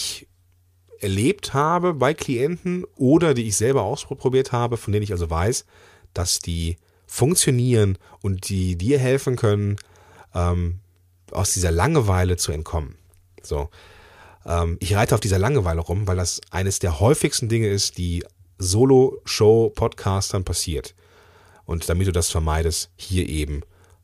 ich erlebt habe bei Klienten oder die ich selber ausprobiert habe, von denen ich also weiß, dass die funktionieren und die dir helfen können, ähm, aus dieser Langeweile zu entkommen. So. Ähm, ich reite auf dieser Langeweile rum, weil das eines der häufigsten Dinge ist, die Solo-Show-Podcastern passiert. Und damit du das vermeidest, hier eben